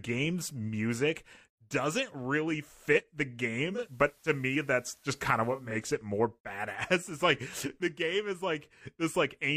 game's music doesn't really fit the game, but to me that's just kind of what makes it more badass. It's like the game is like this like